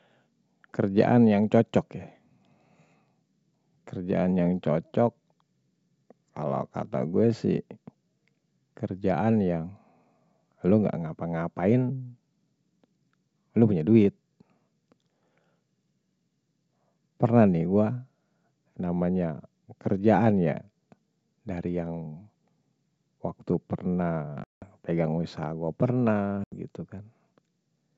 Kerjaan yang cocok ya kerjaan yang cocok kalau kata gue sih kerjaan yang lo gak ngapa-ngapain lo punya duit. Pernah nih gua namanya, kerjaan ya dari yang waktu pernah pegang usaha gua pernah